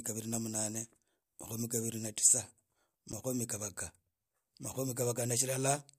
khbairi na munane makhomi khabiri na titsa makhomi khabaga. Makhomi khabaga nabillala